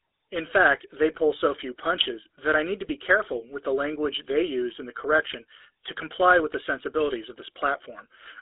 In fact, they pull so few punches that I need to be careful with the language they use in the correction to comply with the sensibilities of this platform.